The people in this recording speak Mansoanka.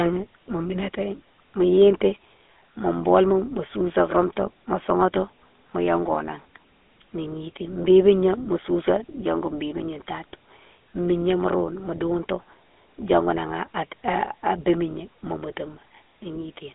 soudaghi, mo mignatighi, mo yiti, mo boule younne mo sousé roumtou mo soughoutou mo yongo nan mo gniti, bibigna mo sousé diongou bibigna tade, migna mo roune, douitou diongou nan a bémigna mo moumoutoume mo gniti.